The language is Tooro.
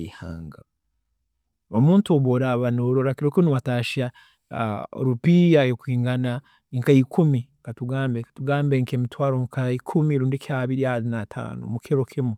yeihanga, omuntu obu oraaba norola kiro kinu waatashya rupiiha ekwingana nkaikumi rundi ki abiri n'ataano, mukiro kimu,